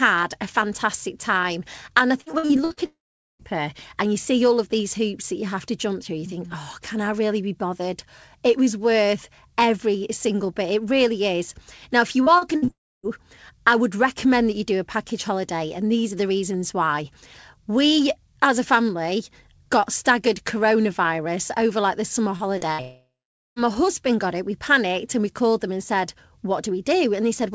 had a fantastic time and i think when you look at paper and you see all of these hoops that you have to jump through you think oh can i really be bothered it was worth every single bit it really is now if you are going to i would recommend that you do a package holiday and these are the reasons why we as a family got staggered coronavirus over like the summer holidays. my husband got it, we panicked and we called them and said, What do we do? And they said,